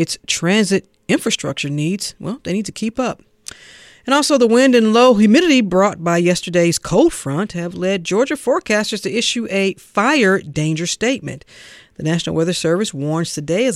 its transit infrastructure needs, well, they need to keep up. And also, the wind and low humidity brought by yesterday's cold front have led Georgia forecasters to issue a fire danger statement. The National Weather Service warns today is